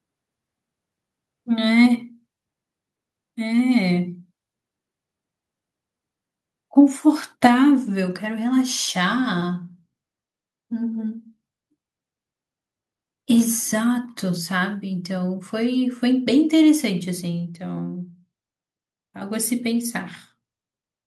É, é. Confortável, quero relaxar. Uhum. Exato, sabe? Então, foi, foi bem interessante, assim. Então, algo a se pensar.